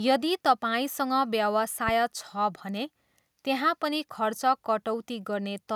यदि तपाईँसँग व्यवसाय छ भने, त्यहाँ पनि खर्च कटौती गर्ने